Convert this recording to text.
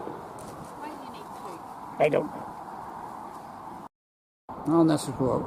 I don't know. this is what